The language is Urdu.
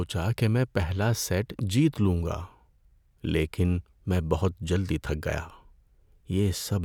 سوچا کہ میں پہلا سیٹ جیت لوں گا، لیکن میں بہت جلدی تھک گیا۔ یہ سب